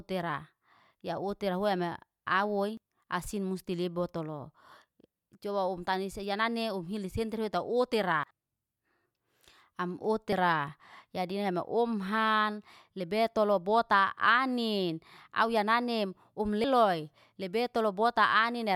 otera. Ya otera hua me auo woy, asin musti lebotolo. Coba um taim es yanane uubhilel sentero ta oteraa. Am otera, ya dinin omm han lebotolo bota anin. Au wiya nanim, um leloy, lebetolo bota anin ne